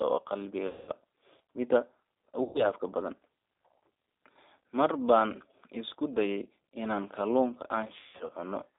ah qalbiga gala. Midda ugu yaabka badan? Mar baan isku dayay in aan kaluun aan shiilnayn cuno